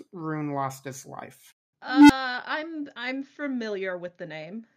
Rune lost his life. Uh, I'm I'm familiar with the name.